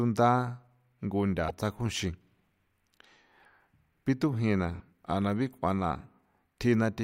suntha nguntha tsajun xi bithu jina a na bik'uana thjina